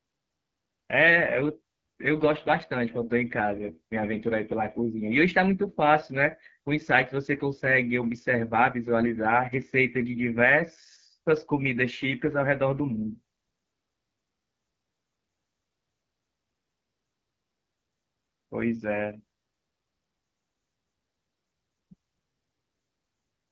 É, eu, eu gosto bastante quando estou em casa, me aventurar aí pela cozinha. E hoje está muito fácil, né? Com o insights você consegue observar, visualizar receitas de diversas comidas típicas ao redor do mundo. Pois é,